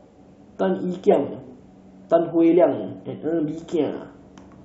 Tan Ean Kiam Tan Howe Liang and Ng Bee Kia